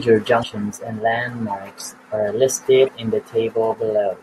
junctions and lankmarks are listed in the table below.